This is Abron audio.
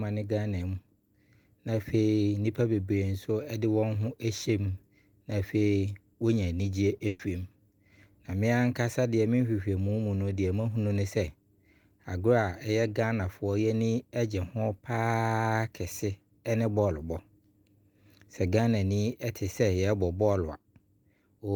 man Ghana mu. Na afei nipa bebree nso de wɔn ho hye mu, na afei wɔnya anigye afiri mu. Na me ankasa deɛ, mehwehwɛ mu deɛ, mahunu sɛ agorɔ Ghanafoɔ ani gye ho paa kese ne bɔɔlɔ bo. Sɛ Ghanani ɛte sɛ yɛbɔ bɔɔlɔ a,